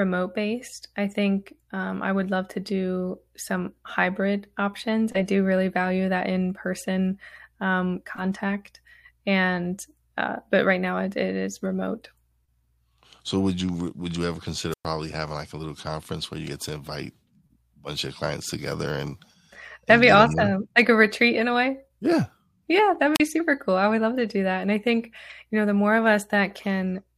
remote based. I think um, I would love to do some hybrid options. I do really value that in person um, contact, and uh, but right now it, it is remote. So would you would you ever consider probably having like a little conference where you get to invite a bunch of clients together and That'd be uh, awesome. Like, a retreat in a way. Yeah. Yeah, that'd be super cool. I would love to do that. And I think, you know, the more of us that can